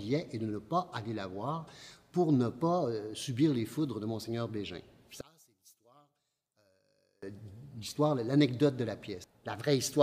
billet et de ne pas aller la voir pour ne pas euh, subir les foudres de Monseigneur Bégin. Ça, c'est l'histoire, euh, l'histoire, l'anecdote de la pièce. La vraie histoire